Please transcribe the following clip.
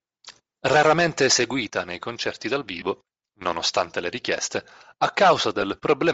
Raramente eseguita nei concerti dal vivo, nonostante le richieste, a causa del